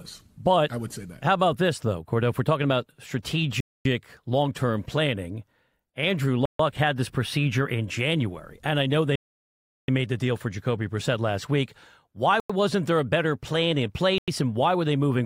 was. But I would say that. How about this though, Cordell? If we're talking about strategic long term planning, Andrew Luck had this procedure in January, and I know they made the deal for Jacoby Brissett last week. Why wasn't there a better plan in place, and why were they moving